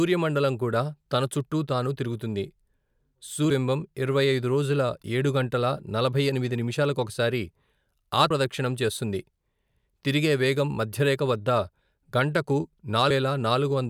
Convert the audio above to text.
సూర్యమండలంకూడా తనచుట్టూ తాను తిరుగుతుంది సూర్యబింబం ఇరవైఐదురోజుల ఏడు గంటల నలభైఎనిమిది నిమిషాలకొకసారి ఆత్మప్రదక్షణం చేస్తుంది తిరిగే వేగం మధ్యరేఖవద్ద గంటకు నాలుగువేల నాలుగువందల